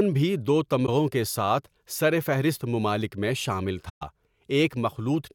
بھی دو تمغوں کے ساتھ سرفہرست ممالک میں شامل تھا، ایک مخلوط